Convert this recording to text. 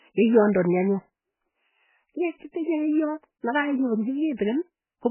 keiyondoni anyun, keiyot nekainyoru kei kitikin.